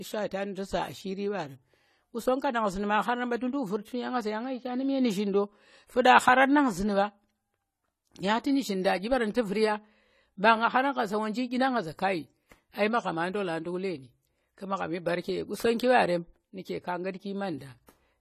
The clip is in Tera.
Tu̱ shwata nu̱ tu̱ zaa ashiiri ɓanu̱ Qusonggo nang zu̱n ma gharam ɓa tu̱ ndu̱k vu̱r tun ya nga zaa yang nga shi kya nu̱m ye nu̱zhin ɗo? faɗa kharan nang zu̱n ɓa, yang tu̱ nu̱zhin daa ɗyi ɓaran tu̱ vu̱rya, mba nga kharangha za wonji ɗyinang nga za kai, ai maghamma ndola ɗu̱k nlenu̱, ku magham shi mbar ke ye Qusonggii ɓarem nu̱ke, kaa nkunki manda,